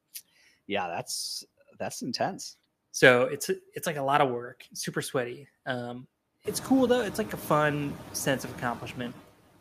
Yeah, that's that's intense. So it's it's like a lot of work, super sweaty. Um, it's cool though. It's like a fun sense of accomplishment.